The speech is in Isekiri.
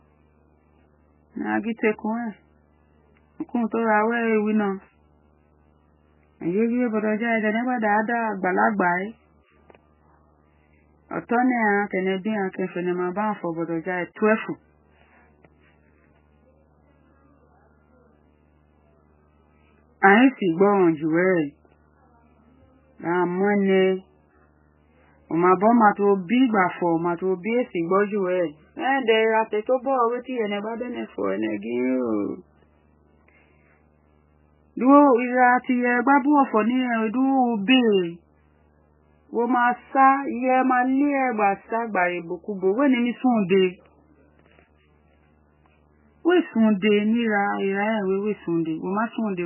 énè wa gin te kun ren urun ku urun tí o gha wérè ee wino eye yi botoja we tí énè da agba la gba boja we ọtọn énè ghaan tí énè bí ene ma bí a ghaan fó boja we a ghan éè si gboron ju were wo ma bí oma tí wo bí ọma tí wo bí aghaan éè si gboron boja we juwere eren de i ira bí o bọghọ tí a bí énè fó énè gin oo ira eren tí iyere bí uwo fo <> wo ma sa iyere ma le ye gba re ubo ku ubo we nemi sun ode we sun o de ní ira eren we we sun ode wo ma sun ode